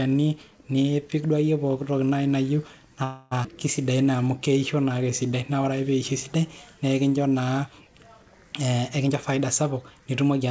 olchani niipik duo akeyie pokitoki naai nayieu naa kisidain naa amu keisho naake esidai naa ore ake peisho esidai nekincho naa eh ekincho faida sapuk nitumoki